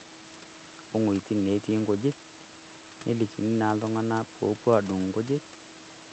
o inwuetin natii inkujit, nelikini naa iltung'ana peepuo adung' inkujit